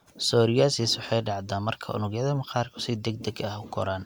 Psoriasis waxay dhacdaa marka unugyada maqaarku si degdeg ah u koraan.